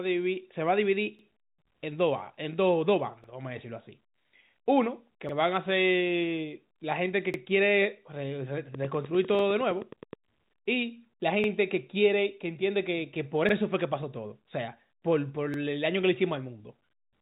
a dividir, se va a dividir en dos, ba- en dos, dos bandos, vamos a decirlo así. Uno, que van a ser la gente que quiere re- re- reconstruir todo de nuevo. Y la gente que quiere, que entiende que, que por eso fue que pasó todo. O sea, por, por el daño que le hicimos al mundo.